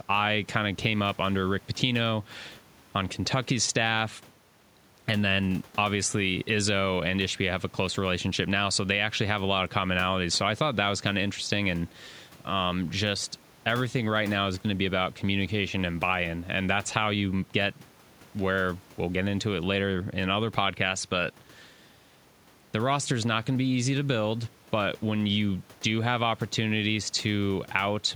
I kind of came up under Rick Pitino on Kentucky's staff. And then obviously Izzo and Ishbia have a close relationship now, so they actually have a lot of commonalities. So I thought that was kind of interesting, and um, just everything right now is going to be about communication and buy-in, and that's how you get where we'll get into it later in other podcasts. But the roster is not going to be easy to build, but when you do have opportunities to outbid